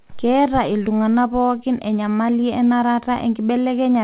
keeta iltunganaa pokin enyamali enarata enkibelekenyata